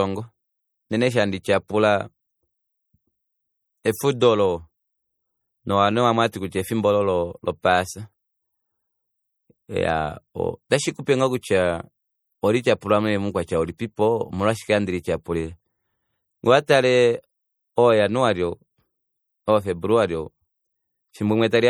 unene osho handi tyapula efudo olo ovanhu vamwe ohavati efimbo olo lo paasa iyaa otashikupe ngoo kutya oholityapula moukwatya ulipipo omolwashike handi lityapulile ngee owatale oo ojanuali oo febuluali efimbo limwe taliya